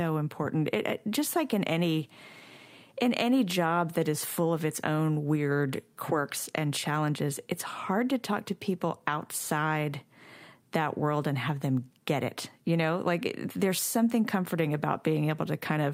important. It, it, just like in any in any job that is full of its own weird quirks and challenges, it's hard to talk to people outside that world and have them get it. You know, like there's something comforting about being able to kind of